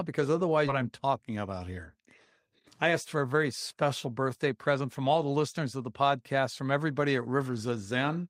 because otherwise what I'm talking about here. I asked for a very special birthday present from all the listeners of the podcast, from everybody at Rivers of Zen,